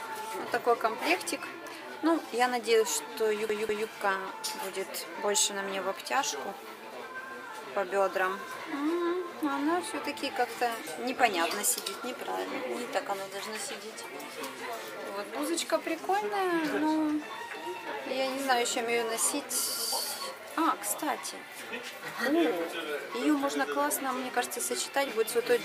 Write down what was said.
Вот такой комплектик. Ну, я надеюсь, что юбка будет больше на мне в обтяжку по бедрам. Она все-таки как-то непонятно сидит, неправильно. Не так она должна сидеть. Вот, бузочка прикольная, но я не знаю, чем ее носить а, кстати, О, ну, ее можно классно, мне кажется, сочетать будет с вот той